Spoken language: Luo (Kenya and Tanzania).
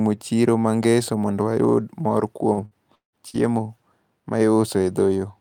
limo chiro mangeso mondo wayud mor kowuok kuom chiemo maiso edho yo,